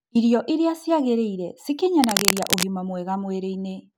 Irio irĩa ciagĩrĩire cikinyanagĩrĩa ũgima mwega mwĩrĩ-ini